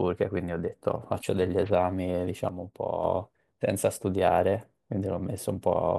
turche, quindi ho detto faccio degli esami diciamo un po' senza studiare, quindi l'ho messo un po'